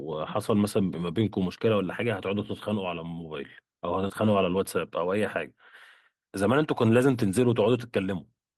وحصل مثلا ما بينكم مشكلة ولا حاجة هتقعدوا تتخانقوا على الموبايل او هتتخانقوا على الواتساب او اي حاجة زمان انتوا كان لازم تنزلوا تقعدوا تتكلموا